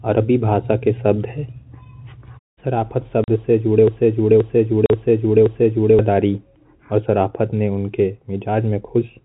अरबी शब्द से लेहल